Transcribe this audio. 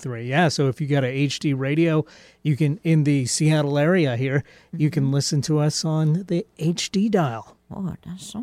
Yeah. So if you got a HD radio, you can, in the Seattle area here, mm-hmm. you can mm-hmm. listen to us on the HD dial. Oh, that's so